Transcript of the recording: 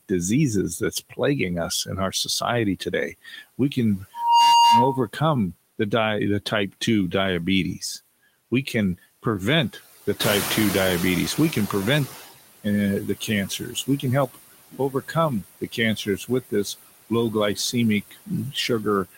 diseases that's plaguing us in our society today. We can we can overcome the di- the type 2 diabetes. We can prevent the type 2 diabetes. We can prevent uh, the cancers. We can help overcome the cancers with this low glycemic sugar